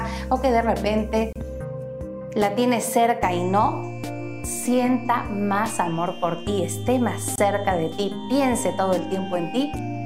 o que de repente la tienes cerca y no, sienta más amor por ti, esté más cerca de ti, piense todo el tiempo en ti